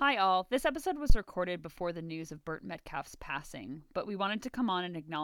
Hi, all. This episode was recorded before the news of Burt Metcalfe's passing, but we wanted to come on and acknowledge